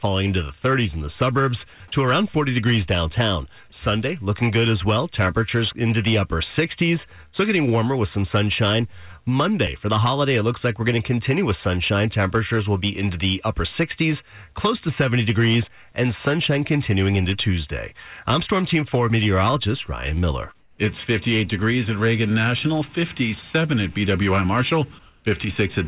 falling into the 30s in the suburbs to around 40 degrees downtown. Sunday looking good as well. Temperatures into the upper 60s, so getting warmer with some sunshine. Monday for the holiday, it looks like we're going to continue with sunshine. Temperatures will be into the upper 60s, close to 70 degrees, and sunshine continuing into Tuesday. I'm Storm Team 4 meteorologist Ryan Miller. It's 58 degrees at Reagan National, 57 at BWI Marshall. 56 at